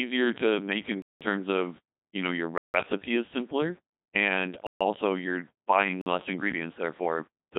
easier to make in terms of you know your recipe is simpler and also you're buying less ingredients therefore